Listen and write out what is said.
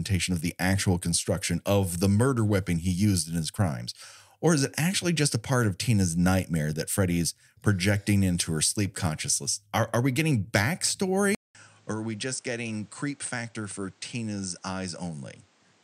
of the actual construction of the murder weapon he used in his crimes? Or is it actually just a part of Tina's nightmare that Freddy's projecting into her sleep consciousness? Are, are we getting backstory or are we just getting creep factor for Tina's eyes only?